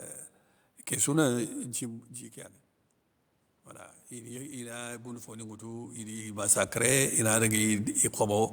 éuuh késsouneuuh djim djikéya dé. wala iri ina gounde foniŋoutou, ini i massacré inadagui i khobo,